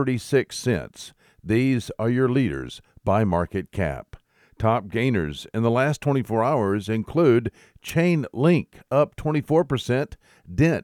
36 cents. These are your leaders by market cap. Top gainers in the last 24 hours include Chainlink up 24%, Dent